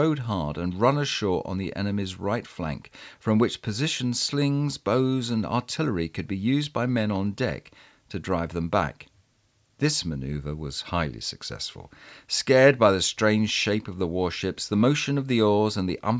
hard and run ashore on the enemy's right flank, from which position slings, bows, and artillery could be used by men on deck to drive them back. This maneuver was highly successful. Scared by the strange shape of the warships, the motion of the oars, and the